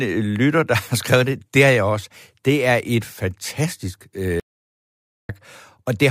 øh, lytter, der har skrevet det, det er jeg også. Det er et fantastisk øh, værk. Og det